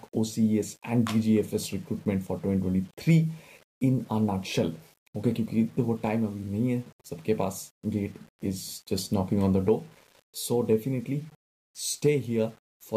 of BARC OCES and DGFS recruitment for 2023 in a nutshell. Okay, क्योंकि तो वो time अभी नहीं है सबके पास GATE is just knocking on the door so definitely stay here for